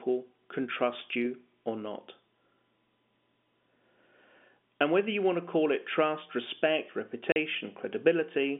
can trust you or not. And whether you want to call it trust, respect, reputation, credibility,